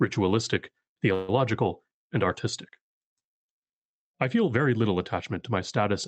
ritualistic, theological, and artistic. I feel very little attachment to my status